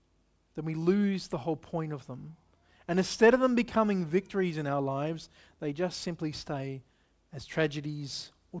then we lose the whole point of them. And instead of them becoming victories in our lives, they just simply stay as tragedies or